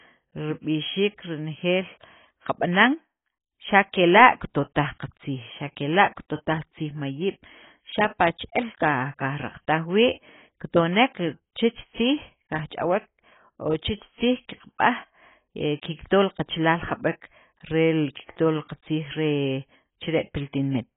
rib'ixiik renejeel qab'anan, xa' kela' kitotaj qatziij, xa' kela' kitotaj li tziij mayiib' xapa' che'el qaj qajraqataj wii', kitonek chich tziij qajch'awek o chech tziij qaqb'aj, e kikto' li qachalaal jab'ek rel kikto li qatziij re chire' pi li tinimet.